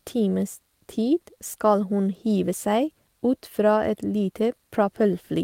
times tid skal hun hive seg ut fra et lite propellfly.